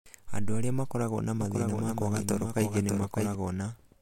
Andũ arĩa makoragwo na mathĩna ma kwaga toro kaingĩ nĩ makoragwo na